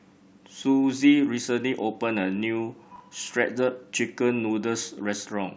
Sussie recently opened a new Shredded Chicken Noodles restaurant